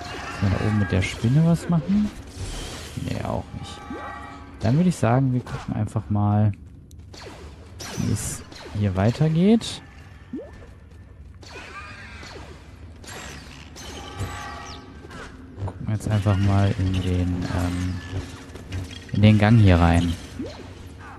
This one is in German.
oben mit der Spinne was machen? Nee, auch nicht. Dann würde ich sagen, wir gucken einfach mal, wie es hier weitergeht. Gucken jetzt einfach mal in den, ähm, in den Gang hier rein.